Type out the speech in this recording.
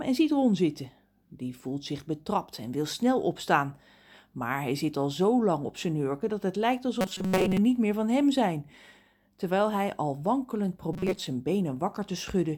en ziet Ron zitten. Die voelt zich betrapt en wil snel opstaan. Maar hij zit al zo lang op zijn hurken dat het lijkt alsof zijn benen niet meer van hem zijn. Terwijl hij al wankelend probeert zijn benen wakker te schudden,